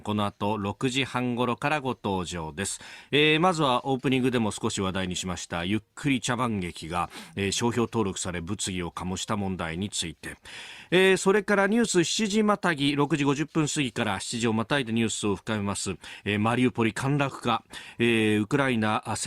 この後6時半頃からご登場です、えー、まずはオープニングでも少し話題にしましたゆっくり茶番劇が、えー、商標登録され物議を醸した問題について、えー、それからニュース7時またぎ6時50分過ぎからから7時をまたいでニュースを深めます、えー、マリウポリ陥落か、えー、ウクライナ